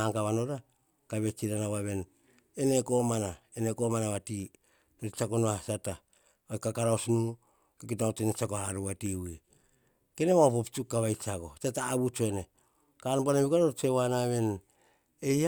mangava nora ka vets inana woa veni, ene komana, ene komana va ti to tse tsiako nu a sata, ka karaus nu kita tsiako ar vati wi. Kene op op tsuk kavai tsiako, tavuts ene, ka ar buanavi kora to true woana veni eyian